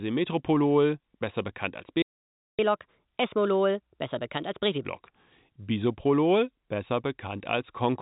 Metropolol, besser bekannt als B-Lock, Esmolol, besser bekannt als Breviblock, Bisoprolol, besser bekannt als Concor.